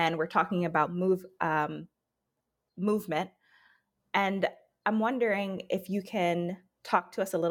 and we're talking about move um, movement, and I'm wondering if you can talk to us a little